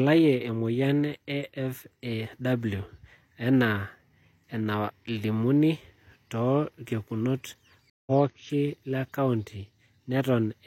Etubulayie emoyian e FAW enaa enalimuni too irkekunot pooki le kaunti neton